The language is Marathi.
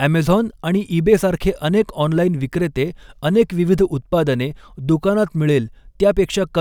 अमेझॉन आणि ईबे सारखे अनेक ऑनलाइन विक्रेते अनेक विविध उत्पादने, दुकानात मिळेल त्यापेक्षा